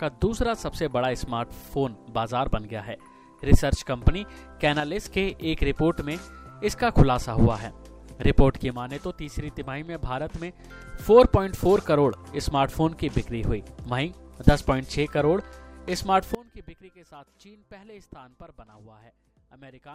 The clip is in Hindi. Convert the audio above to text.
का दूसरा सबसे बड़ा स्मार्टफोन बाजार बन गया है रिसर्च कंपनी कैनालिस के एक रिपोर्ट में इसका खुलासा हुआ है रिपोर्ट की माने तो तीसरी तिमाही में भारत में 4.4 करोड़ स्मार्टफोन की बिक्री हुई वहीं 10.6 करोड़ स्मार्टफोन की बिक्री के साथ चीन पहले स्थान पर बना हुआ है अमेरिका